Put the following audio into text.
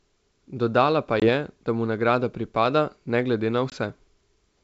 Dodala pa je, da mu nagrada pripada, ne glede na vse.